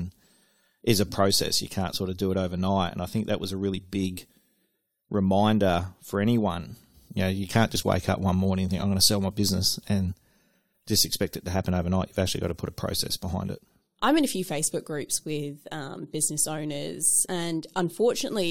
is a process. You can't sort of do it overnight. And I think that was a really big reminder for anyone. You know, you can't just wake up one morning and think, I'm going to sell my business and just expect it to happen overnight. You've actually got to put a process behind it. I'm in a few Facebook groups with um, business owners, and unfortunately,